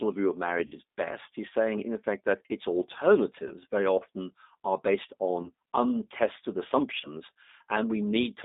view of marriage is best. He's saying, in effect, that its alternatives very often are based on untested assumptions, and we need to